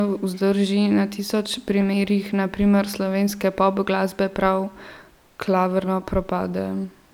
vzdrži na tisoč primerih, na primeru slovenske pop glasbe prav klavrno propade.